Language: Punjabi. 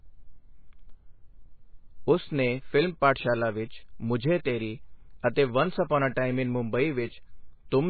ਉਸ ਨੇ ਫਿਲਮ ਪਾਠਸ਼ਾਲਾ ਵਿੱਚ 'ਮੁਝੇ ਤੇਰੀ' ਅਤੇ 'once upon a time in Mumbai' ਵਿੱਚ 'ਤੁਮ